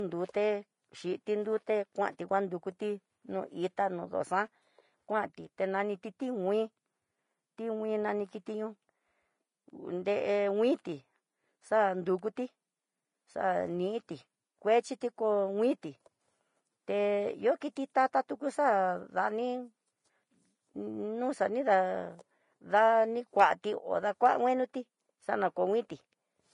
nrute xhidin ndute kuanti kuan nrukuti no ihó no doxa'á kuanti ti naniti tinguin tinguin nani kiti ño uu nre nguiti xandukuti, xaniti kuchiti kó nguiti té ihó kiti tata kutu xa'á, dani duxa nida dani kuati odakua nguenoti, xana ko guiti